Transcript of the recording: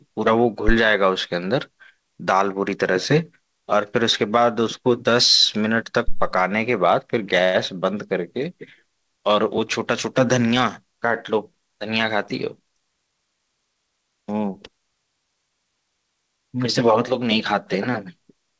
पूरा वो घुल जाएगा उसके अंदर दाल पूरी तरह से और फिर उसके बाद उसको दस मिनट तक पकाने के बाद फिर गैस बंद करके और वो छोटा छोटा धनिया काट लो धनिया खाती हो हम्म वैसे बहुत लोग नहीं खाते ना